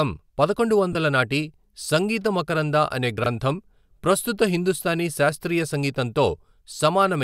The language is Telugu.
పదకొండు వందల నాటి, సంగీత మకరంద అనే గ్రంథం, ప్రస్తుత హిందూస్థానీ శాస్త్రీయ సంగీతంతో సమానమైన